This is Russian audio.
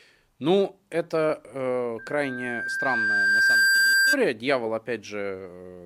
ну, это э, крайне странная, на самом деле, история. Дьявол, опять же, э,